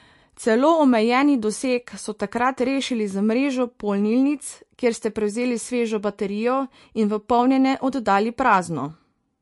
Celo omejeni doseg so takrat rešili z mrežo polnilnic, kjer ste prevzeli svežo baterijo in v polnjenje oddali prazno.